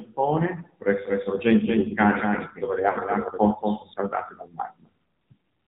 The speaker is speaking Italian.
Giappone presso le sorgenti vulcaniche dove le acque della pozza sono scaldate dal magma.